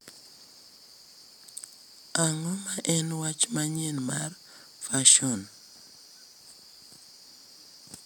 Ang'o ma en wach manyien mar fason